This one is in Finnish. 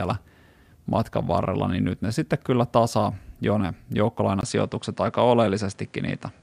matkan varrella, niin nyt ne sitten kyllä tasaa jo ne joukkolainasijoitukset aika oleellisestikin niitä,